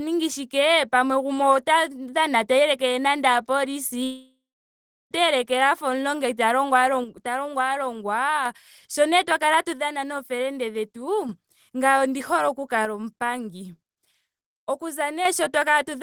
ninge shike. gumwe nando ota dhana ta elekele nande aapolisi. ota elekele afa omulongi ta longo aalongwa ta longo aalongwa. Sho nee twa taka hatu dhana noofelende dhetu. ngame ondi hole oku kala omupangi. Okuza nee sho twa kala tatu